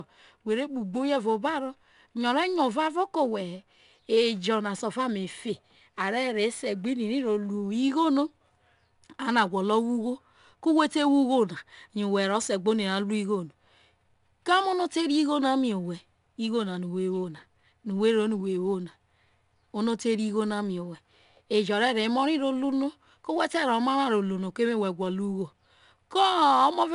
who rw kpo igbo we evao obaro oware re nya ovavo roke owhe he sofa me sofa me fe a reho ose rai ru ugho no ko who te oni rai who reko rai ru ugho no ka mono ate re ugho na mi owhe ejo ke emu rai who te ro omo ra ru no gudo ugho ko omo ve